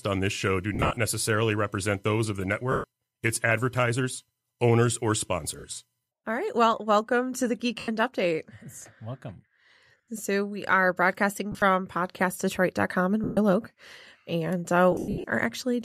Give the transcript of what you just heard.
on this show do not necessarily represent those of the network, its advertisers, owners, or sponsors. All right. Well, welcome to the Geekend Update. welcome. So, we are broadcasting from podcastdetroit.com in Royal Oak, and uh, we are actually